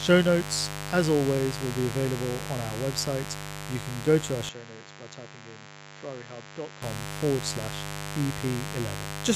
Show notes, as always, will be available on our website. You can go to our show notes by typing in ferrarihub.com forward slash EP11. Just